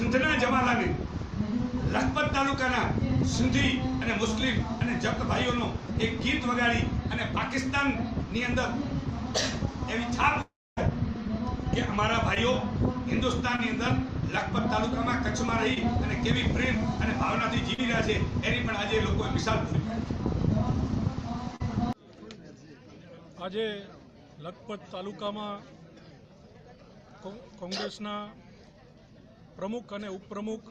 સિંધના જમાનાને લખપત તાલુકાના સિંધી અને મુસ્લિમ અને જપ્ત ભાઈઓનો એક ગીત વગાડી અને પાકિસ્તાનની અંદર એવી છાપ થાય કે અમારા ભાઈઓ હિન્દુસ્તાનની અંદર લખપત તાલુકામાં કચ્છમાં રહી અને કેવી પ્રેમ અને ભાવનાથી જીવી રહ્યા છે એની પણ આજે લોકોએ મિસાલ પૂરી આજે લખપત તાલુકામાં કોંગ્રેસના પ્રમુખ અને ઉપપ્રમુખ